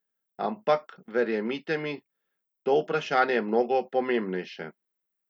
Ampak, verjemite mi, to vprašanje je mnogo pomembnejše.